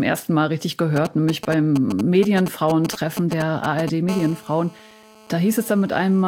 ersten Mal richtig gehört, nämlich beim Medienfrauentreffen der ARD Medienfrauen. Da hieß es dann mit